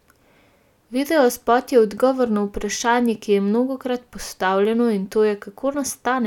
Videospot je odgovor na vprašanje, ki je mnogokrat postavljeno in to je, kako nastane